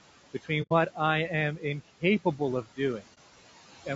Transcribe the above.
between what I am incapable of doing and